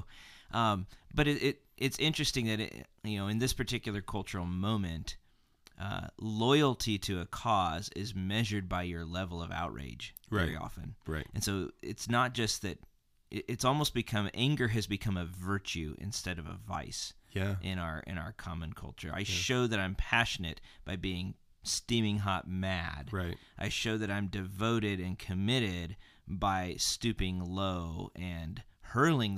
um, but it, it, it's interesting that it, you know in this particular cultural moment. Uh, loyalty to a cause is measured by your level of outrage right. very often. Right. And so it's not just that it, it's almost become anger has become a virtue instead of a vice yeah. in our in our common culture. I yeah. show that I'm passionate by being steaming hot mad. Right. I show that I'm devoted and committed by stooping low and hurling